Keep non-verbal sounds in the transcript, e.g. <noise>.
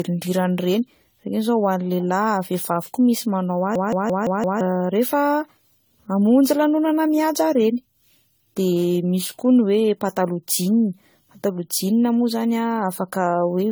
velondrirana reny, reny zao ho an'ny lehilahy, vehivavy koa misy manao a <hesitation> rehefa hamonjy lanonana mihaja reny, de misy koa ny hoe pataloha jeans, pataloha jeans moa zany a afaka hoe